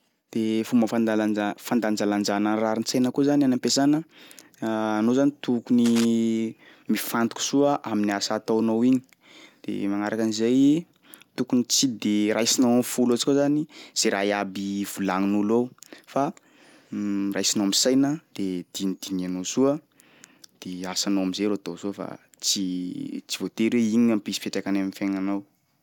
De fomba fandalanja- fandanjalanjana rarin-tsaina koa zany any am-piasana, anao zany tokony mifantoky soa amin'ny asa ataonao igny de magnaraka an'zay tokony tsy de raisinao am'fo loatsy koa zany zay raha iaby volagninolo eo fa raisinao am'saina de dinidinihanao soa de asanao am'zay ro atao soa fa tsy tsy voatery hoe igny ampisy fiantraikany am'fiaignanao.